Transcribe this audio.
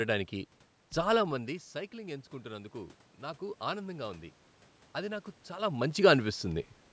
ఉండటానికి చాలా మంది సైక్లింగ్ ఎంచుకుంటున్నందుకు నాకు ఆనందంగా ఉంది. అది నాకు చాలా మంచిగా అనిపిస్తుంది.